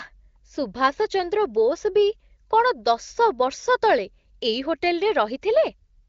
ସୁଭାଷ ଚନ୍ଦ୍ର ବୋଷ ବି କ'ଣ ଦଶ ବର୍ଷ ତଳେ ଏଇ ହୋଟେଲରେ ରହିଥିଲେ?